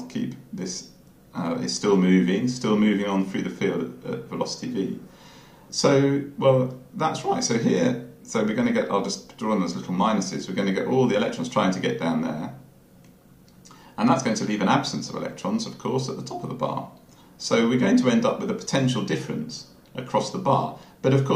keep this, uh, it's still moving, still moving on through the field at, at velocity v. So, well, that's right. So here, so we're going to get, I'll just draw on those little minuses, we're going to get all the electrons trying to get down there. And that's going to leave an absence of electrons, of course, at the top of the bar. So we're going to end up with a potential difference across the bar. But of